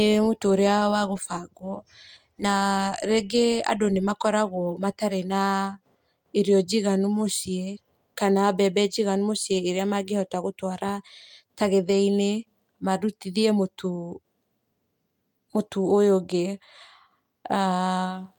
mũtu ũrĩa wa gũbangwo na rĩngĩ andũ nĩ makoragwo matarĩ na irio njiganu mũciĩ kana mbembe njiganu mũciĩ ta rĩrĩa mangĩhota gũtwara gĩthĩinĩ marutithie mũtu ũyũ ũngĩ aah,